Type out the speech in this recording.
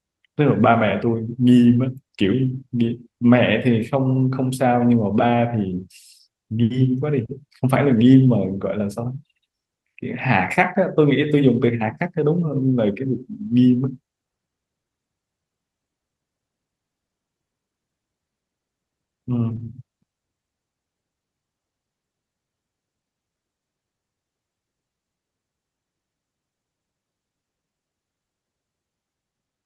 tức là ba mẹ tôi nghi mất kiểu nghi. mẹ thì không không sao nhưng mà ba thì nghiêm quá đi không phải là nghiêm mà gọi là sao Kiểu hà khắc á, tôi nghĩ tôi dùng từ hà khắc cho đúng hơn là cái việc nghiêm á. ừ,